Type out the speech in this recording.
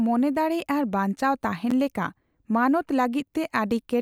ᱢᱚᱱᱮᱫᱟᱲᱮ ᱟᱨ ᱵᱟᱧᱪᱟᱣ ᱛᱟᱦᱮᱱ ᱞᱮᱠᱟ ᱢᱟᱱᱚᱛ ᱞᱟᱹᱜᱤᱫ ᱛᱮ ᱟᱹᱰᱤ